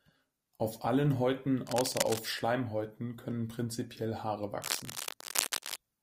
Auf allen Häuten außer auf Schleimhäuten können prinzipiell Haare wachsen.